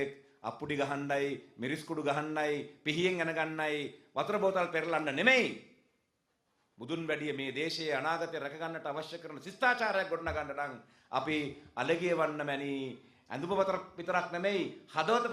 අප්පුඩි ගහන්නයි, මිරිස් කුඩු ගහන්නයි, පිහියෙන් යනගන්නයි, වතුර බෝතල් පෙරලන්න නෙමෙයි. මුදුන් වැඩිය මේ දේශයේ අනාගතය රැක ගන්නට අවශ්‍ය කරන ශිෂ්ටාචාරයක් ගොඩනගන්න නම් අපි අලගියවන්න මැනී ඇඳුම විතරක් නෙමෙයි හදවත